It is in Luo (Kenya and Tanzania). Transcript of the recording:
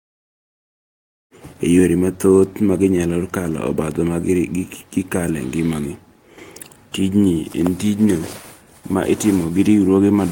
opuonjo ji eyore mathoth maginyalo kakalo obadho ma gikalo e ngimagi. Tijni en tich mitimo gi riwruoge